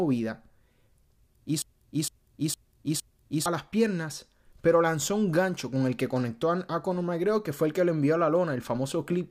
movida Hizo a las piernas, pero lanzó un gancho con el que conectó a Conor McGregor, que fue el que lo envió a la lona, el famoso clip